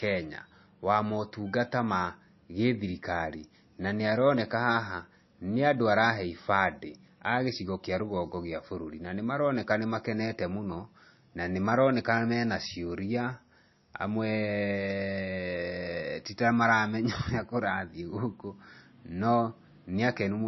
Kenya. Wa motungata ma gĩ thirikari.v Na nĩ aroneka haha nĩ andũ arahe ibandĩ, a gĩchigo kĩa rũgongo gĩa bũrũri. Na nĩ maroneka makenete mũno. Na nĩ maroneka me na ciũria. Amwe ti ta mataramenya ũrĩa kũrathiĩ gũkũ. No nĩ akenu